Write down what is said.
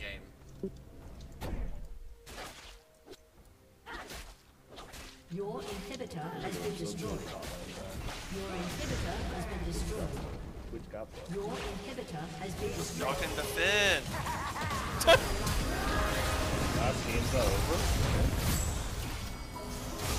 game. Your inhibitor has been destroyed. Your inhibitor has been destroyed. Your inhibitor has been destroyed. Shot in the fin! that game's over.